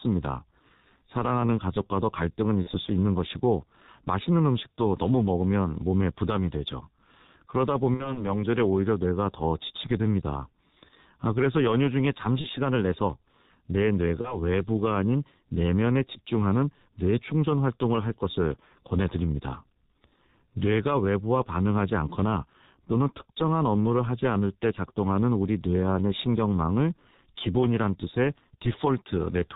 쉽습니다. 사랑하는 가족과도 갈등은 있을 수 있는 것이고 맛있는 음식도 너무 먹으면 몸에 부담이 되죠. 그러다 보면 명절에 오히려 뇌가 더 지치게 됩니다. 아, 그래서 연휴 중에 잠시 시간을 내서 내 뇌가 외부가 아닌 내면에 집중하는 뇌 충전 활동을 할 것을 권해드립니다. 뇌가 외부와 반응하지 않거나 또는 특정한 업무를 하지 않을 때 작동하는 우리 뇌안의 신경망을 기본이란 뜻의 디폴트